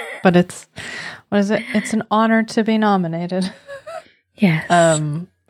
But it's what is it? It's an honor to be nominated. Yes. Um